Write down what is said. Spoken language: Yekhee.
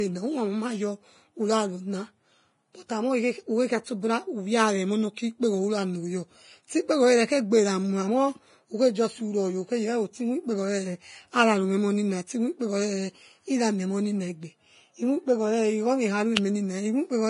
urammayor umruong but are mreukeh kimsobora virawanmonokira ikpegoro rurino sikpegoro-erakhs egberawo amor ukhejusi rayo ukh ie your simoikpegurorere urarume emoning simwikpegorovere iramie monina edbe inmoikpesorore irágh ome ekha rue emening or